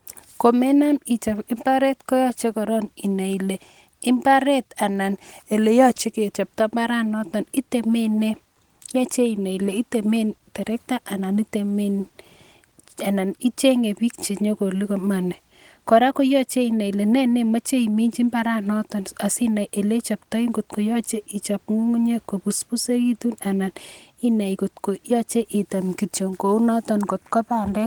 Komenam ichop imbaret koyachen korok inai ile imbaret anan ole yache kechopta mbaranotok, iteme nee. Yache inai ile iteme terekta anan icheng'e piik che nyu ko limani. Kora koyache inai ile na makat imin imbaranoton asinai ole ichoptai ngot koyache i chop ng'ung'unyek ko puspisekitu anan inai kot ko yache item kityo kou notok, ngot ko pandek,